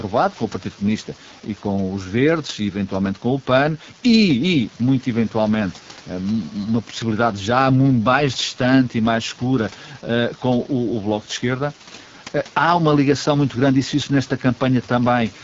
aprovado, com o Partido Comunista e com os Verdes, e eventualmente com o PAN, e, e muito eventualmente, eh, uma possibilidade já mais distante e mais escura eh, com o, o Bloco de Esquerda. Eh, há uma ligação muito grande, isso isso nesta campanha também,